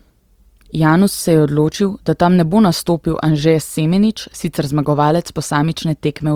Janus se je odločil, da tam ne bo nastopil Anže Semenič, sicer zmagovalec posamične tekme